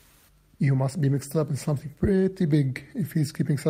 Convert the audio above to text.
You must be mixed up in something pretty big if he's keeping such